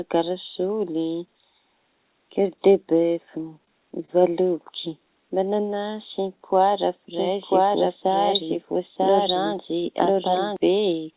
garasoly, keridebefy, valoboky, mananasy, frezy, vosary, loranjy, ampalibe,